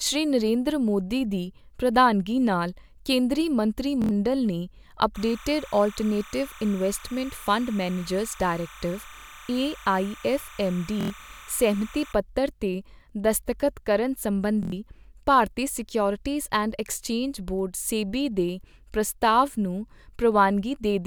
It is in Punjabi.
ਸ਼੍ਰੀ ਨਰਿੰਦਰ ਮੋਦੀ ਦੀ ਪ੍ਰਧਾਨਗੀ ਨਾਲ ਕੇਂਦਰੀ ਮੰਤਰੀ ਮੰਡਲ ਨੇ updated alternative investment fund managers directive A I F M D ਸਹਿਮਤੀ ਪੱਤਰ ਤੇ ਦਸਤਖ਼ਤ ਕਰਨ ਸਬੰਧੀ ਭਾਰਤੀ securities and exchange board SEBI ਦੇ ਪ੍ਰਸਤਾਵ ਨੂੰ ਪ੍ਰਵਾਨਗੀ ਦੇ